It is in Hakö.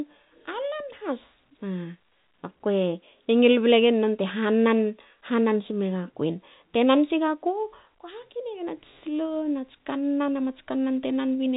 a lan has. Akue ngil ble gen nonte hanan hanan sme gakuin. Te nan sigaku ko haki negen ats slo nats kannan. a mats kannan te nan